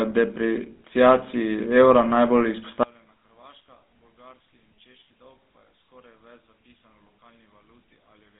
je depreciaciji evra najbolj izpostavljena Hrvaška, bolgarski in češki dolg pa je skoraj ves zapisan v lokalni valuti ali